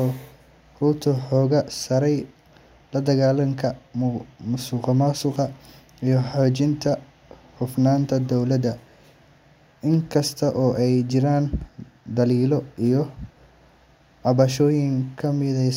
uu Ruto xoogga saarayaa la dagaallanka musuqmaasuqa iyo hagaajinta hufnaanta dawladda, inkasta oo ay jiraan dhaliilo iyo cabashooyin ka imaanaya.